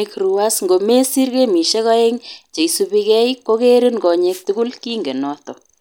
Reuers " ngomesiir gemishek aeng cheisubigei kogerin konyeek tugul- kingen noto